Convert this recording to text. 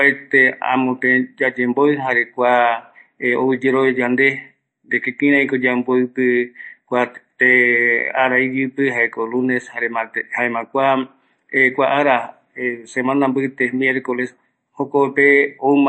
mbae seyeipe jaema se mandua arajata ko seyeipe kua terejairu jüva jae jare arajata